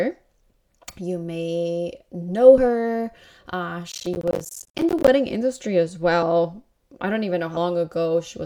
You may know her. Uh, she was in the wedding industry as well. I don't even know how long ago she